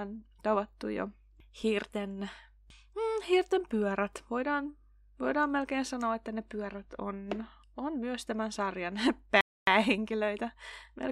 tavattu jo hiirten, mm, hiirten pyörät. Voidaan voidaan melkein sanoa, että ne pyörät on, on myös tämän sarjan päähenkilöitä.